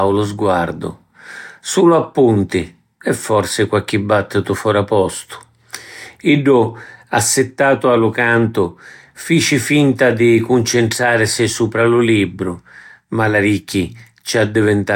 lu sguardu. “Sulu appunti… e forsi qualchi battitu fora postu.” Iddu, assittatu a lu cantu, fici finta di cuncintrarisi supra lu libru, ma l’aricchi ci addivintaru